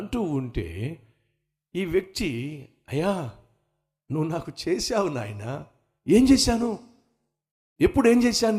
అంటూ ఉంటే ఈ వ్యక్తి అయ్యా నువ్వు నాకు చేశావు నాయన ఏం చేశాను ఎప్పుడు ఏం చేశాను